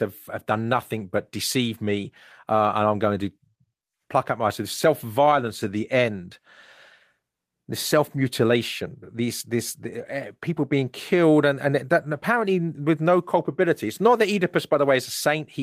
have, have done nothing but deceive me, uh, and I'm going to pluck up my self violence at the end, this self mutilation, these this the, uh, people being killed, and and that and apparently with no culpability. It's not that Oedipus, by the way, is a saint. He